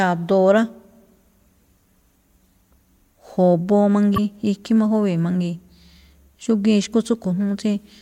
xa̱do̱o̱ rá, jo̱bo mangiin ikhín má júwée̱ mangii̱n. Xúgíin xkú tsúꞌkho̱ júún tsí